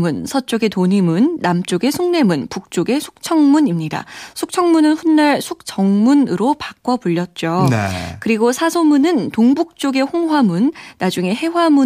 서쪽의 도니문, 남쪽의 송례문 북쪽의 숙청문입니다. 숙청문은 훗날 숙정문으로 바꿔 불렸죠. 네. 그리고 사소문은 동북쪽의 홍화문, 나중에 해화문으로